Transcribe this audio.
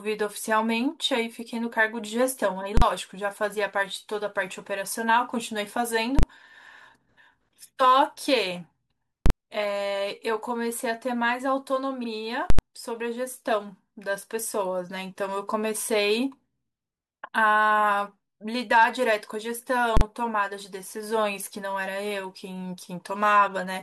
oficialmente, aí fiquei no cargo de gestão. Aí, lógico, já fazia parte, toda a parte operacional, continuei fazendo. Só que é, eu comecei a ter mais autonomia sobre a gestão das pessoas, né? Então eu comecei a lidar direto com a gestão, tomada de decisões que não era eu quem, quem tomava, né?